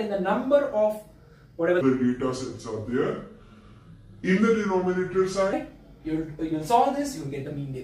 in the number of whatever the data sets are there, in the denominator side, you'll, you'll solve this, you'll get the mean